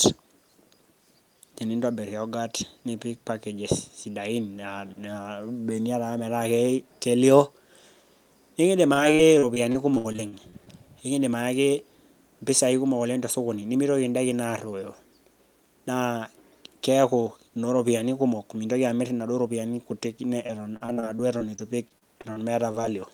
tenintobir yorghurt nipik packages sidain, naa imbenia taa metaa kelio, nekindim ake aaki iropiani kumok oleng', kindim aaki impisai kumok oleng' te sokoni nemeitoki indaikin aruoyo. Naa keaku inooropiani kumok, mintoki amir inaaduo ropiani kumok naa duo eitu ipik eton meata \ value.